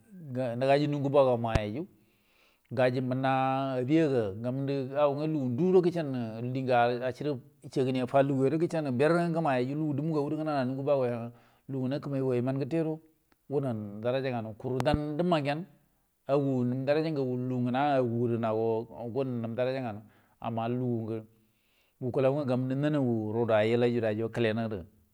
na gaji mungu bago mayyu, gaji mənna abi ya ga, gaw ngwə ndu gurə gəcenə dienyə aceri cegani ya guro gəcenan ber ngwə gəmay ngwə lugu dumu ga gu gubro gərana’a nungu bago yo, lungu nakamai gu wa yəman gəta guro, gunu daraja nganu, kuru dan dəmma gyen aga daraja ngagu nəm nga agu gərə nago ngunu nəm daraja nganu, amma lungu gukulaw ngwə gamudə nanaga rudu yəllay gəkəlenə gərə